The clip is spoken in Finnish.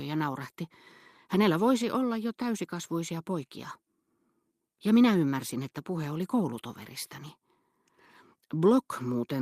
ja naurahti. Hänellä voisi olla jo täysikasvuisia poikia. Ja minä ymmärsin, että puhe oli koulutoveristani. Block muuten